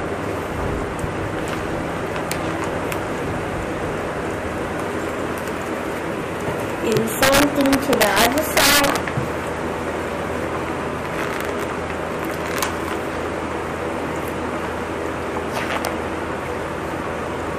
and same thing to the other side.